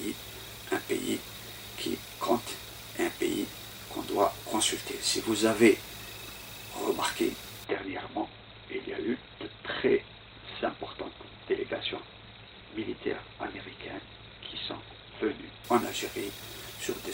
un pays qui compte, un pays qu'on doit consulter. Si vous avez remarqué dernièrement, il y a eu de très importantes délégations militaires américaines qui sont venu en Algérie sur des